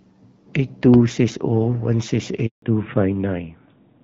eight two six O one six eight two five nine